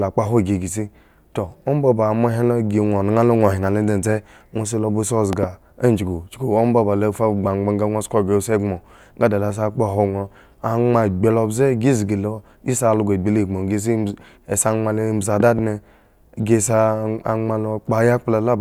la kpohwo gi ghre si toh omba ba ama hillo ngyii ŋwo naha lo gno hwin lo dzedze ŋwo si lo ba zu zga anjugu chuku omba lo fa gbu angban nga ŋwo sko ghre a ya sigbon nga da lo a sa kpohwo dwo angban agbi mbze gi zgi o gi si algo agbi lo gbon gi mbz gisa angban agbi lo mbzi dnadne gi sa angban lo akpo ayakpla la